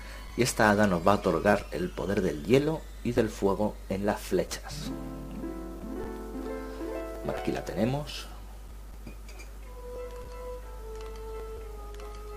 Y esta hada nos va a otorgar el poder del hielo y del fuego en las flechas. aquí la tenemos.